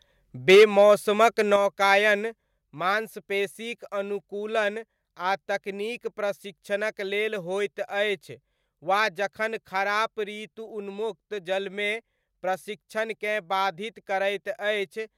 बेमौसमक नौकायन, मांसपेशीक अनुकूलन आ तकनीक प्रशिक्षणक लेल होइत अछि वा जखन खराप ऋतु उन्मुक्त जलमे प्रशिक्षणकेँ बाधित करैत अछि